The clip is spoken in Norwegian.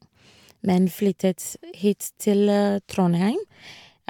Men flyttet hit til Trondheim